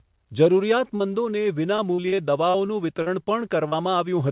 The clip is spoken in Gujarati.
જરૂરિયાતમંદોને વિનામૂલ્યે દવાઓનું વિતરણ પણ કરવામાં આવ્યું